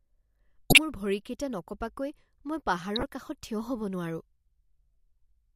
মোৰ ভৰিকেইটা নকঁপাকৈ মই পাহাৰৰ কাষত থিয় হ'ব নোৱাৰোঁ